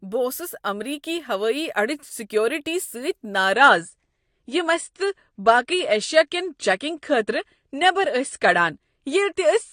بہٕ اوسس امریکی ہوٲیی اڈچہ سیکورٹی سۭتۍ ناراض یم اسِہ تہٕ باقٕی ایشیاکین چیکنگ خٲطرٕ نیبر ٲسۍ کڑان ییٚلہ تِہ أسۍ